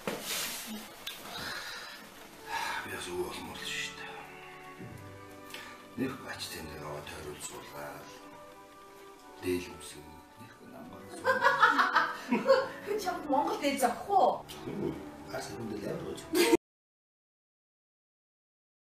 дээл юмсэн их намар. Чам Монгол дээл завх уу? Аас юм дээр явж.